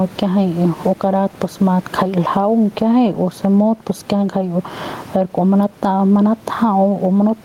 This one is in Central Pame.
kiajay pus karat kajay mat ljaung kiajay o se mut pus kiajay ngajay kua manatajauo manuta'am